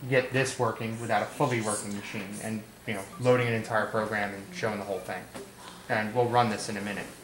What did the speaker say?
get this working without a fully working machine and, you know, loading an entire program and showing the whole thing and we'll run this in a minute.